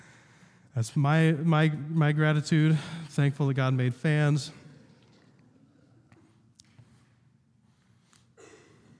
That's my, my, my gratitude. Thankful that God made fans.